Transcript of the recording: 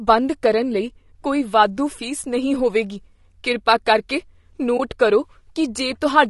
ਬੰਦ ਕਰਨ ਲਈ ਕੋਈ ਵਾਧੂ ਫ਼ੀਸ ਨਹੀਂ ਹੋਵੇਗੀ। ਕਿਰਪਾ ਕਰਕੇ ਨੋਟ ਕਰੋ ਕੀ ਜੇ ਤੁਹਾਡੇ